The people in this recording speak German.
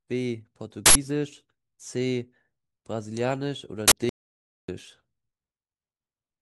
B. Portugiesisch, C. Brasilianisch oder D. Englisch?